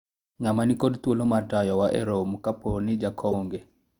ng'ama nikod thuolo mar tayo wa e romo kapo ni jakom onge